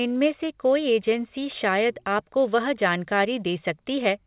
इनमें से कोई एजेंसी शायद आपको वह जानकारी दे सकती है